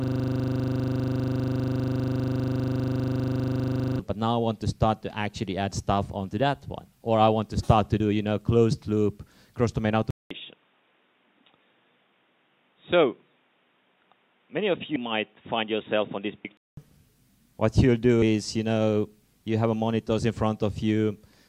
built, but now I want to start to actually add stuff onto that one, or I want to start to do you know closed loop cross-domain automation. So, many of you might find yourself on this picture. What you'll do is, you know, you have a monitors in front of you.